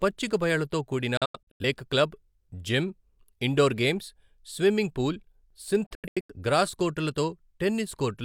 పచ్చిక బయళ్ళతో కూడిన lake club, gym, indoor games, swimming pool, synthetic, grass కోర్టులతో టెన్నిస్ కోర్టులు